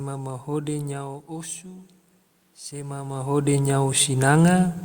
mahode nyao osu, sema mahode nyai sinanga,